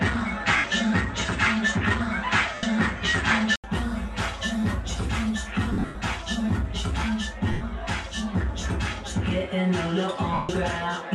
getting low on ground,